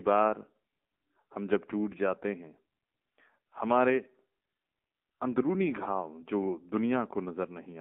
बार हम जब टूट जाते हैं हमारे अंदरूनी घाव जो दुनिया को नज़र नहीं